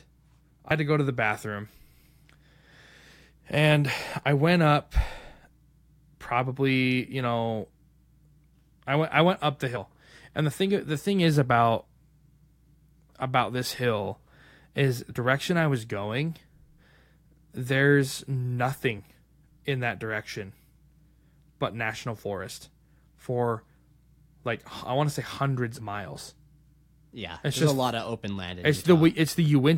I had to go to the bathroom. And I went up, probably you know. I went I went up the hill and the thing the thing is about about this hill is direction I was going. There's nothing in that direction but national forest for like I want to say hundreds miles. Yeah, it's just a lot of open land. it's Utah. the it's the